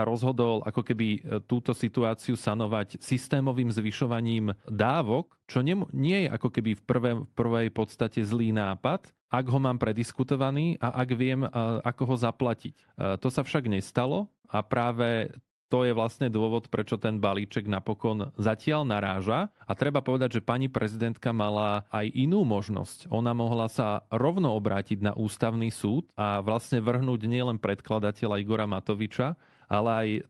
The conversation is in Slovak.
rozhodol ako keby e, túto situáciu sanovať systémovým zvyšovaním dávok, čo nie, nie je ako keby v, prvé, v prvej podstate zlý nápad, ak ho mám prediskutovaný a ak viem, ako ho zaplatiť. To sa však nestalo a práve to je vlastne dôvod, prečo ten balíček napokon zatiaľ naráža. A treba povedať, že pani prezidentka mala aj inú možnosť. Ona mohla sa rovno obrátiť na ústavný súd a vlastne vrhnúť nielen predkladateľa Igora Matoviča, ale aj